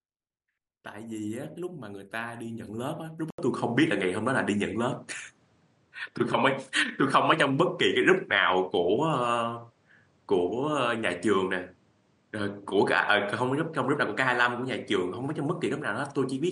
tại vì á lúc mà người ta đi nhận lớp á lúc đó tôi không biết là ngày hôm đó là đi nhận lớp tôi không có tôi không có trong bất kỳ cái group nào của ờ, của nhà trường nè rồi của cả ờ, không có group trong group nào của ca k lăm của nhà trường không có trong bất kỳ group nào đó tôi chỉ biết